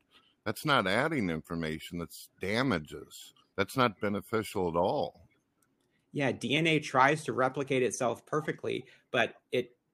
That's not adding information, that's damages. That's not beneficial at all. Yeah, DNA tries to replicate itself perfectly, but it